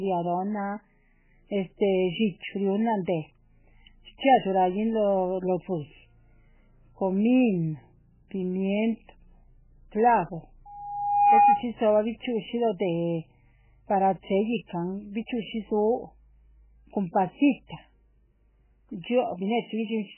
ria lóhn naah dxíchyu ri´un la´nh deh shchxiadxú. ra´yin lóh dzíyih, comino pimienta clavo, ya chxíchxi dzo´ba bichxi´ushi lóh deh para che´he ican bichxi´ushisu cun pasita yioh bine´chu guidxibin